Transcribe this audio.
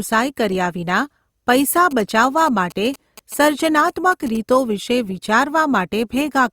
કંજુસાઈ કર્યા વિના પૈસા બચાવવા માટે સર્જનાત્મક રીતો વિશે વિચારવા માટે ભેગા